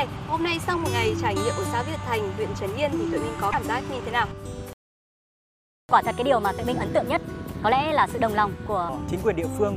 này, hôm nay sau một ngày trải nghiệm ở xã Việt Thành, huyện Trấn Yên thì tụi mình có cảm giác như thế nào? Quả thật cái điều mà tụi mình ấn tượng nhất có lẽ là sự đồng lòng của chính quyền địa phương